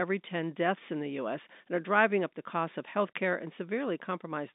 every 10 deaths in the U.S. and are driving up the cost of health care and severely compromise